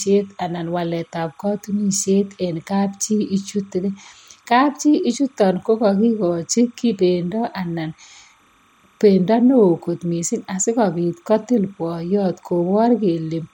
anan waletab katunisiet en kapchi ichuton kapchi ichuton ko kakikochi ki bendo anan bendo neoo missing asikobit kotil boiyot kobor kele